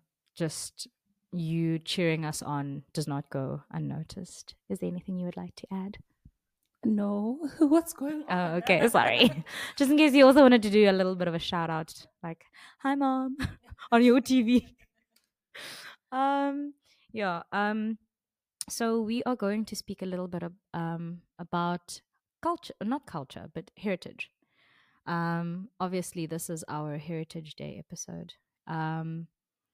just you cheering us on does not go unnoticed. Is there anything you would like to add? No, what's going on? Oh, okay, sorry. Just in case you also wanted to do a little bit of a shout out, like "Hi, mom" on your TV. um, yeah. Um, so we are going to speak a little bit of, um about culture, not culture, but heritage. Um, obviously, this is our Heritage Day episode. Um,